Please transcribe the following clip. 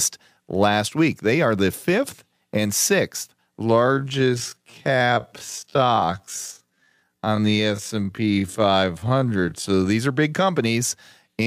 last week. They are the fifth and sixth largest cap stocks on the S&P 500. So these are big companies,